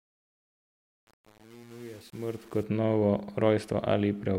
teoriji psiha pojmuje smrt kot novo rojstvo ali